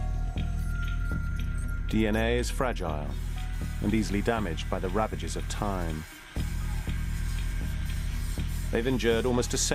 DNA is fragile and easily damaged by the ravages of time. They've endured almost a